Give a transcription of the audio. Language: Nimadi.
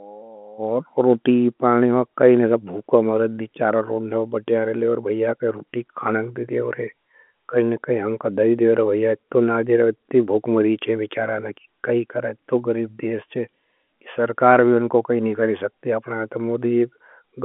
और रुटी, पानी मां कही नहीं देखते हैं। भूकह मरत धी चारा रोन्ड है वो बत्यार हरे लेवर भीया कही रुटी, कानक देखते हैं। कही नहीं कही हमका दईधेवर भीया इत्तो नाईजिरा इत्ती भूकहुमरी चहें बिचारा तो गरीब देश चे। सरकार भी उनको कई नहीं करी सकते हैं अपना मोधी,